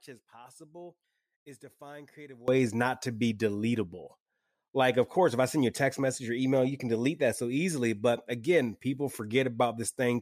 as possible is to find creative ways not to be deletable. Like, of course, if I send you a text message or email, you can delete that so easily. But again, people forget about this thing